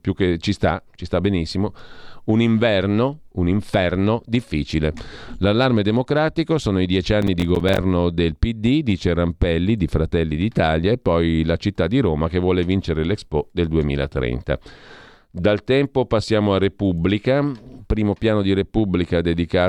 più che ci sta, ci sta benissimo, un inverno, un inferno difficile. L'allarme democratico sono i dieci anni di governo del PD, dice Rampelli, di Fratelli d'Italia e poi la città di Roma che vuole vincere l'Expo del 2030. Dal tempo passiamo a Repubblica, primo piano di Repubblica dedicato